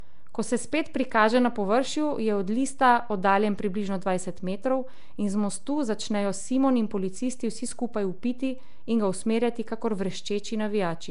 Ko se spet prikaže na površju, je od lista oddaljen približno dvajset metrov, in z mostu začnejo Simon in policisti vsi skupaj vpiti in ga usmerjati kakor vreščeči navijači.